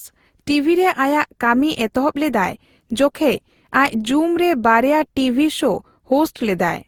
ᱴᱤᱵᱷᱤᱨᱮ ᱟᱭᱟᱜ ᱠᱟᱢᱤ ᱮᱛᱚᱦᱚᱵ ᱞᱮᱫᱟᱭ ᱡᱚᱠᱷᱮᱡ ᱟᱡ ᱡᱩᱢ ᱨᱮ ᱵᱟᱨᱭᱟ ᱴᱤᱵᱷᱤ ᱥᱳ ᱦᱳᱥᱴ ᱞᱮᱫᱟᱭ ᱾